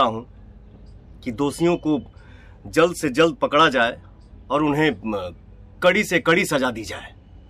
हूं कि दोषियों को जल्द से जल्द पकड़ा जाए और उन्हें कड़ी से कड़ी सजा दी जाए